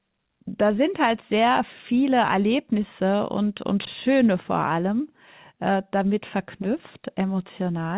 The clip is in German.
da sind halt sehr viele Erlebnisse und, und schöne vor allem äh, damit verknüpft, emotional.